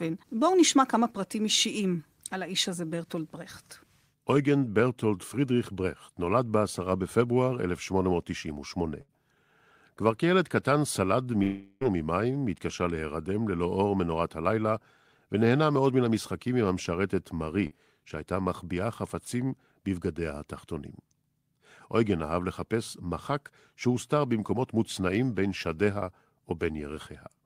בואו נשמע כמה פרטים אישיים על האיש הזה, ברטולד ברכט. אויגן ברטולד פרידריך ברכט נולד ב-10 בפברואר 1898. כבר כילד קטן סלד וממים, התקשה להירדם ללא אור מנורת הלילה, ונהנה מאוד מן המשחקים עם המשרתת מארי, שהייתה מחביאה חפצים בבגדיה התחתונים. אויגן אהב לחפש מחק שהוסתר במקומות מוצנעים בין שדיה או בין ירחיה.